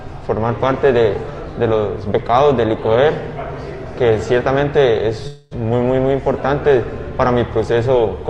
Formar parte de, los becados del ICOER, que ciertamente es muy, muy, muy importante para mi proceso